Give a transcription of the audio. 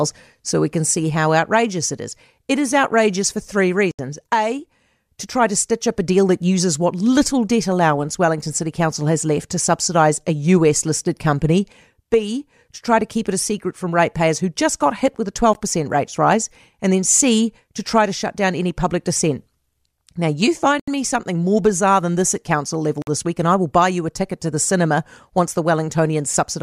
so we can see how outrageous it is. It is outrageous for three reasons. A, to try to stitch up a deal that uses what little debt allowance Wellington City Council has left to subsidise a US listed company. B, to try to keep it a secret from ratepayers who just got hit with a 12% rates rise. And then C, to try to shut down any public dissent. Now, you find me something more bizarre than this at council level this week, and I will buy you a ticket to the cinema once the Wellingtonians subsidise